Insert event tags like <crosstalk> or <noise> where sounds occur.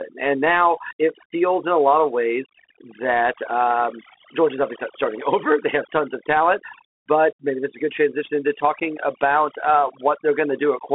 And now it feels in a lot of ways that um, Georgia's obviously not starting <laughs> over. They have tons of talent, but maybe this is a good transition into talking about uh, what they're going to do at